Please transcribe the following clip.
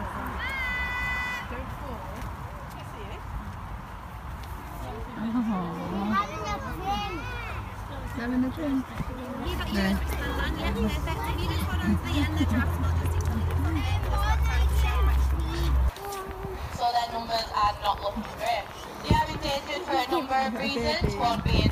so their numbers are not looking great. They are endangered for a number of reasons, one being